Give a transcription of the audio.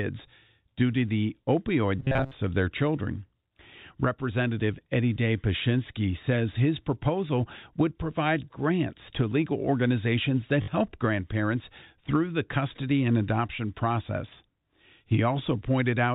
due to the opioid deaths of their children. Representative Eddie Day Pashinski says his proposal would provide grants to legal organizations that help grandparents through the custody and adoption process. He also pointed out